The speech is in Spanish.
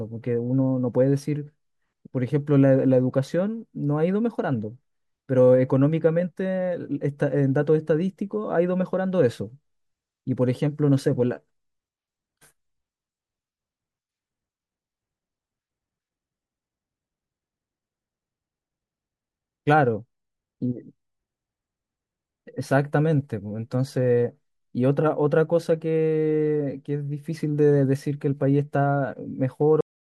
Porque uno no puede decir, por ejemplo, la, la educación no ha ido mejorando, pero económicamente, l- esta- en datos estadísticos, ha ido mejorando eso. Y por ejemplo, no sé, pues la- claro, Exactamente, pues, entonces, y otra, otra cosa que, que es difícil de decir que el país está mejor